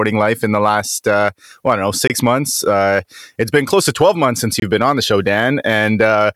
life in the last, uh, well, I don't know, six months. Uh, it's been close to 12 months since you've been on the show, Dan. And uh,